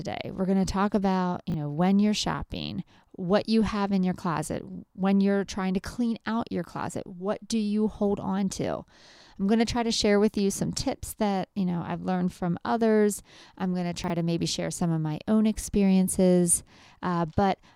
today. We're going to talk about, you know, when you're shopping, what you have in your closet, when you're trying to clean out your closet, what do you hold on to? I'm going to try to share with you some tips that, you know, I've learned from others. I'm going to try to maybe share some of my own experiences, uh, but